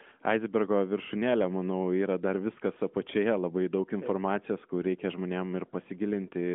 icebergo viršūnėlę, manau, yra dar viskas apačioje, labai daug informacijos, kur reikia žmonėm ir pasigilinti,